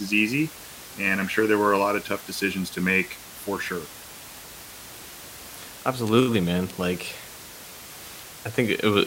is easy. And I'm sure there were a lot of tough decisions to make for sure. Absolutely, man. Like, I think it was, it